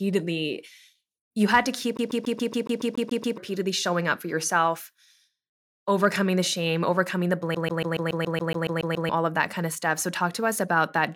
repeatedly, you had to keep repeatedly showing up for yourself, overcoming the shame, overcoming the blame, all of that kind of stuff. So, talk to us about that